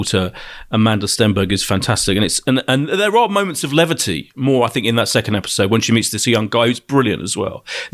daughter Amandla Stenberg is fantastic, and it's and and there are moments of levity more, I think, in that second episode when she meets this young guy who's brilliant as well,